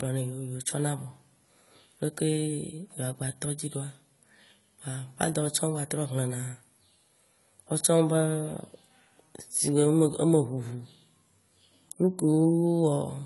ne yiwo, yiwo tsɔ na vɔ, leke ye yiwo agba tɔ dzi ɖoa, kpoa fadawo tsã gbatrɔ xlena woatsã wobe sigbe nu me ʋuʋu, nukewo wowɔ